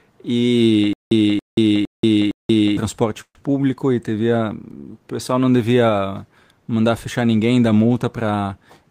E transporte público e devia, o pessoal não devia mandar fechar ninguém da multa para